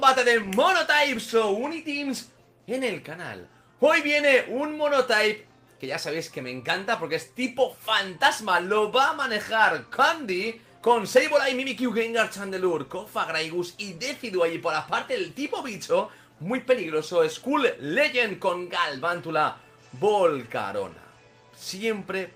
combate de Monotypes o Uniteams en el canal Hoy viene un Monotype que ya sabéis que me encanta porque es tipo fantasma Lo va a manejar Candy con Sableye, Mimikyu, Gengar, Chandelure, Kofa, Graigus y allí Por aparte el del tipo bicho, muy peligroso, Skull Legend con Galvántula, Volcarona Siempre